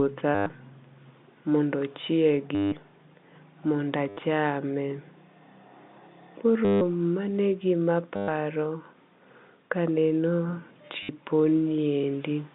puotha mondo ochiegi mondo achame. Koro mano e gima aparo kaneno tipo niendi.